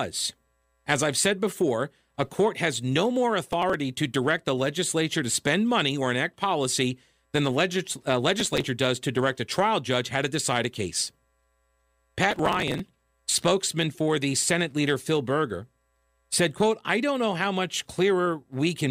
was. As I've said before, a court has no more authority to direct the legislature to spend money or enact policy than the legis- uh, legislature does to direct a trial judge how to decide a case. Pat Ryan, spokesman for the Senate leader Phil Berger, said, quote, I don't know how much clearer we can